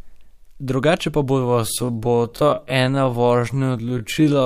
Drugače pa bo v soboto ena vožnja odločila